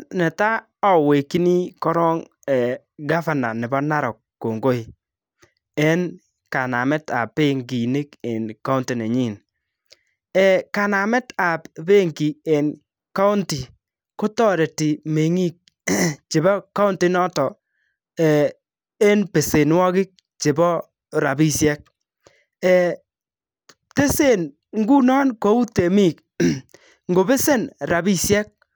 netai owekeni korong governor nebo Narok kongoi en kanamet ab benginik en county nenyin. Kanamet ab benki en county kotoreti meng'ik chebo county inoto en besenwogik chebo rabishek. Tesen ngunon kou temik ngobesen rabishek